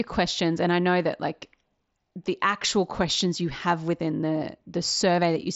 your questions, and I know that like the actual questions you have within the the survey that you